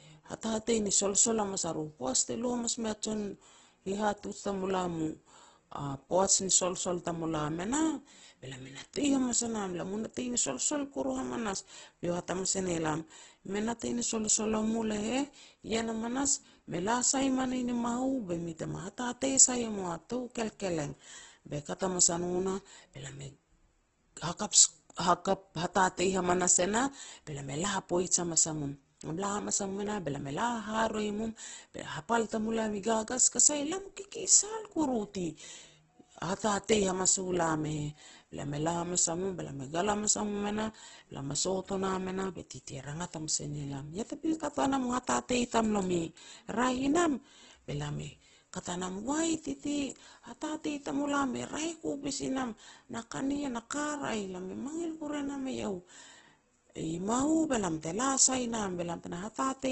hatatei ni solsol hamas a ru. Poaj te lu hamas mea jon hihatuj tamulam a poaj ni solsol tamulam e nah, be lam e natei hamas a nam, lam mu natei ni solsol kuru hamanas. Be iau e hat hamanas e ne lam, "Me natei ni solsol o mul e heh, ien hamanas me la sai manin i mahu be mi te me hatatei sai e mua tou kelkeleng". Be kat hamas a no nah, be lam hakap hatatei hamanas e nah, be lam e la poij hamas a mum. Be lam e la hamas a mum e nah, be lam e la haharoi mum be hapal tamulam i gagagas tara sah lam i kikisal kuru ti hatatei hamas u lam e heh. Be lam e la hamas a mum be lam e gal hamas a mum e nah, be lam me sot o nam e nah, be titi rangat hamas e ne lam, "Te pil kat ua nam u hatatei tamlomi, raeh i nam?" Be lam e kat a nam, "Wai titi, hatatei tamulam e raeh ku pasi nam, na ka nien a ka raeh lam e mangil kuru e nam eiau. I mahu be lam te la sai nam na hatatei